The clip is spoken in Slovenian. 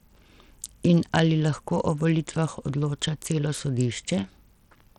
In ali lahko o volitvah odloča celo sodišče?